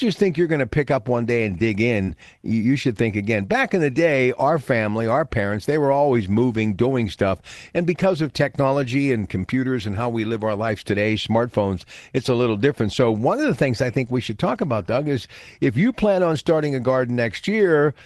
just think you're going to pick up one day and dig in, you should think again. Back in the day, our family, our parents, they were always moving, doing stuff. And because of technology and computers and how we live our lives today, smartphones, it's a little different. So, one of the things I think we should talk about, Doug, is if you plan on starting a garden next year,